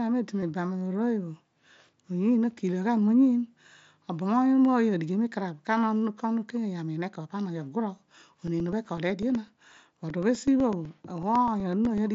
odi, amen ami odi mo obam oony, oyiin na kiilan gha mo oyiin, obam oony kooy adighi mikarabh kar ano okanyooy aghi ami eko po ghi ogurugh oniin obho erao eledio na but obho esibha bho, obam obho amiin obho nadighi